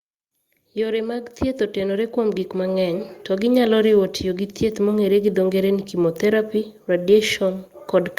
Yore mag thieth otenore kuom gik mang'eny, to ginyalo riwo tiyo githiedh mong'ere gi dho ng'ere ni chemotherapy, radiation kod/kata